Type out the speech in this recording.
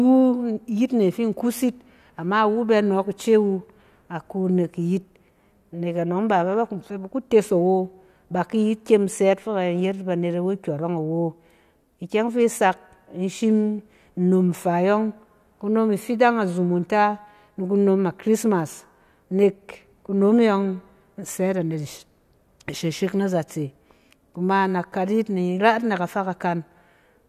iyit ne kin kuus yit ama iwu bɛ nↄↄk ice wu aku nek iyit. Nek anↄng in ba fɛ ba kin fɛ ba ku tes awo, ba bay it kyem sɛt fok ɛ in yet yit banet awa kyↄrↄng awo. Ikyɛng fi sak in shim nnom faa yↄng. Kunom ifidang a zumunta, ni kunom a christmas, nek kunom e yↄng in sɛt anet isheshek na zatse. Kuma in da kat yit ni in rat na kafa kakam.